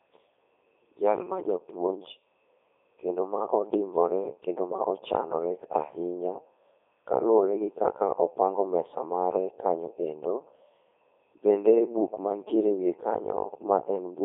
Jal ma japuonj kendo ma odimbore kendo ma ochanore ahinya kaluwore gi kaka opango mesa mare kanyo kendo. Bende buk manitiere e wiye kanyo ma en